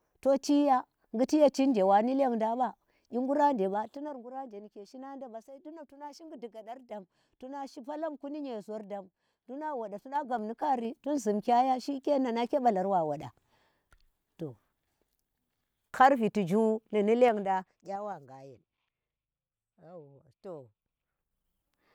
to ciya, nguti ye, shit je wani lengdang wa nyi ngu ra jewa llunar yaura je wa ni lendang wa sai dunu tuna shi ngi di gadar dan tuna shi palam ku ni nye zor dam tuna wadar tuna gab ni khari tun zum kya yaa, nake balar wa woda. Toh mar viti zhu ni ni lendang gha wa gha yen. Yauwa toh